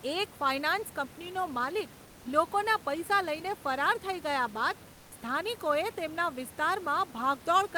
એક ફાઇનાન્સ કંપનીનો માલિક લોકોના પૈસા લઈને ફરાર થઈ ગયા બાદ સ્થાનિકોએ તેમના વિસ્તારમાં ભાગદોડ